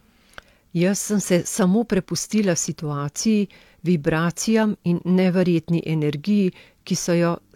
Jaz sem se samo prepustila situaciji, vibracijam in neverjetni energiji, ki so jo